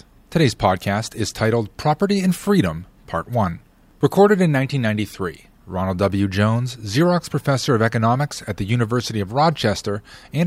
Today's podcast is titled Property and Freedom, Part 1. Recorded in 1993, Ronald W. Jones, Xerox Professor of Economics at the University of Rochester, and